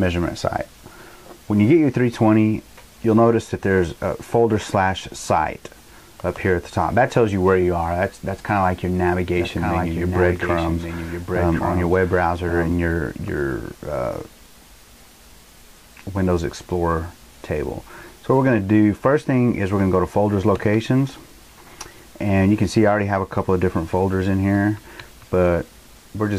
measurement site? When you get your 320, you'll notice that there's a folder slash site up here at the top. That tells you where you are. That's, that's kind of like your navigation menu, your breadcrumbs um, on your web browser and your, your uh, Windows Explorer table. So what we're going to do, first thing is we're going to go to folders locations. And you can see I already have a couple of different folders in here. But we're just